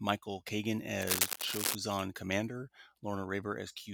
Michael Kagan as Chokuzan Commander, Lorna Raver as Q